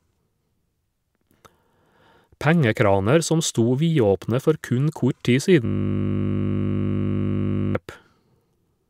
Pengekraner som sto vidåpne for kun kort tid siden, jerngrep.